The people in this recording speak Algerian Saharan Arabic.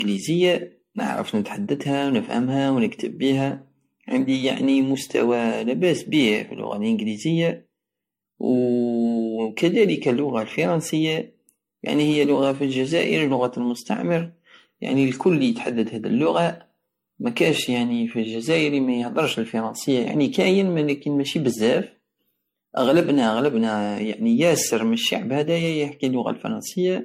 الانجليزية نعرف نتحدتها ونفهمها ونكتب بيها عندي يعني مستوى لاباس بيه في اللغة الانجليزية و كدلك اللغة الفرنسية يعني هي لغة في الجزائر لغة المستعمر يعني الكل يتحدث هاد اللغة مكاش يعني في الجزائر الي ميهدرش الفرنسية يعني كاين ولكن ماشي بزاف اغلبنا اغلبنا يعني ياسر من الشعب هدا يحكي اللغة الفرنسية